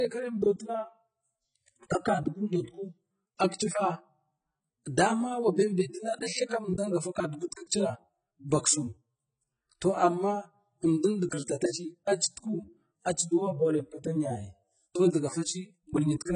karen do tuna kakadu findotku aci fa damaw bembe i tuna datla ka emdam gafa kadukutcina bakson amma emdun du kircacaci acitku aci duwo aborik pata tamyaye to du gafaci muryitkiri